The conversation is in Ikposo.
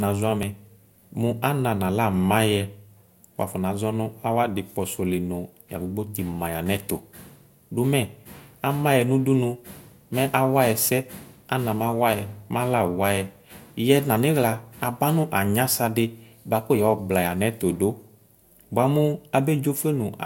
mazɔ amɛ mʋ ana nala amayɛ wafɔ nazɔ wʋ awʋadi ikpɔsɔle nʋ ya gbʋgbɔ tsima yanɛtʋ dʋmɛ amayɛ nʋdʋnʋ mɛ awayɛ ɛsɛ ana mawayɛ mala awayɛ yɛ naniσla aba nʋ anyasadi bʋakʋ yɔbla yanɛtu dʋ bʋa mʋ abe dzofue nʋ